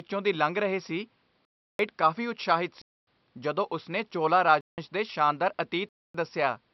ਵਿੱਚੋਂ ਦੀ ਲੰਘ ਰਹੇ ਸੀ ਗਾਈਡ ਕਾਫ਼ੀ ਉਤਸ਼ਾਹਿਤ ਸੀ ਜਦੋਂ ਉਸਨੇ ਚੋਲਾ ਰਾਜਵੰਸ਼ ਦੇ ਸ਼ਾਨਦਾਰ ਅਤੀਤ ਦੱਸਿਆ।